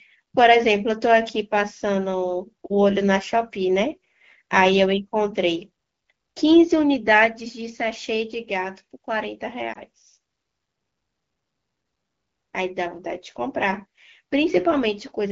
Por exemplo, eu tô aqui passando o olho na Shopee, né? Aí eu encontrei 15 unidades de sachê de gato por 40 reais. Aí dá vontade de comprar. Principalmente coisa